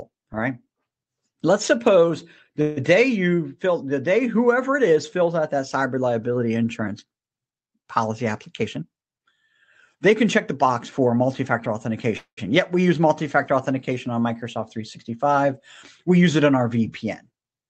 All right. Let's suppose the day you fill the day whoever it is fills out that cyber liability insurance policy application, they can check the box for multi-factor authentication. Yet we use multi-factor authentication on Microsoft 365. We use it on our VPN.